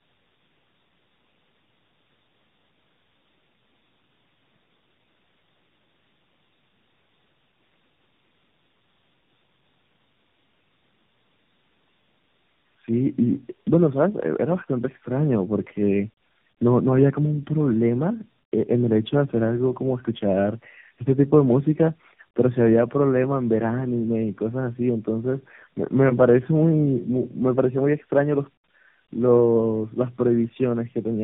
Sí, y bueno, ¿sabes? Eh, Era bastante extraño porque no, no había como un problema eh, en el hecho de hacer algo como escuchar este tipo de música, pero sí había problema en ver anime y cosas así, entonces me, me parece muy, mu- me pareció muy extraño los, los, las prohibiciones que tenía